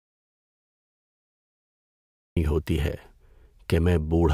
ہوتی ہے کہ میں بوڑھا